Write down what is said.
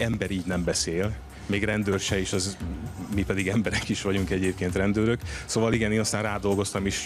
ember így nem beszél, még rendőr se is, az, mi pedig emberek is vagyunk egyébként rendőrök, szóval igen, én aztán rádolgoztam is,